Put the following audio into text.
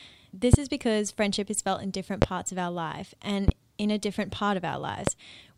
This is because friendship is felt in different parts of our life and in a different part of our lives.